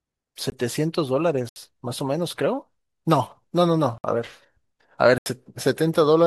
700 dólares, más o menos, creo. No, no, no, no, a ver, a ver, se- 70 dólares